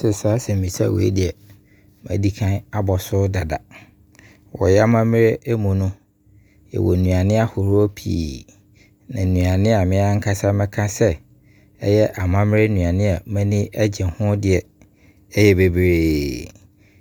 saa asɛmmisa wei deɛ madi kan abɔ so dada. Wɔ yɛn amammerɛ mu no, yɛwɔ nnuane ahoroɔ pii Nnuane a me ankasa ɛyɛ amammerɛ nnuane m'ani gye ho deɛ yɛ bebree